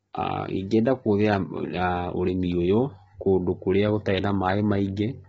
Ingĩenda kũhũthĩra ũrĩmi ũyũ kũndũ kũrĩa gũtarĩ na maĩ maingĩ,